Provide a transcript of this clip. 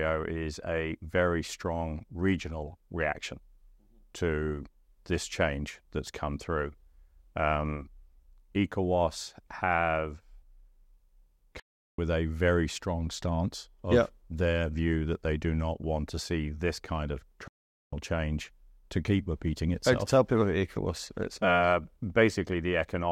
is a very strong regional reaction to this change that's come through. Um, ECOWAS have with a very strong stance of yep. their view that they do not want to see this kind of change to keep repeating oh, itself. i tell people about ECOWAS. Uh, basically, the economic